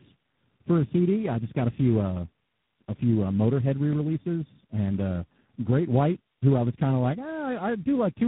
for a CD. I just got a few uh a few uh, Motorhead re-releases and uh Great White, who I was kind of like, ah, I, I do like two